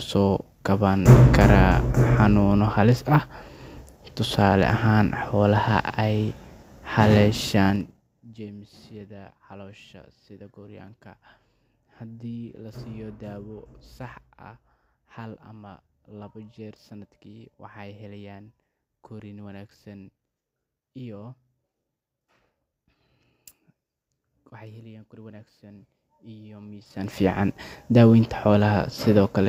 soo kaban karaan xanuunno halis ah. Tusaale ahaan, xoolaha ay haleeshaan jeermisyada caloosha sida gooryaanka, haddii la siiyo daawo sax ah hal ama laba jeer sanadkii, waxay helayaan korriin wanaagsan iyo miisaan fiican. Daweynta sido kale.